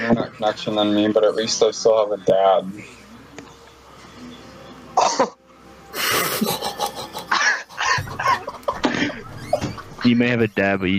internet connection than me, but at least I still have a dad. You may have a dad, but you